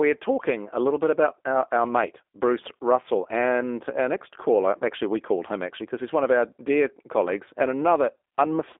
we're talking a little bit about our, our mate, Bruce Russell, and our next caller. Actually, we called him actually because he's one of our dear colleagues and another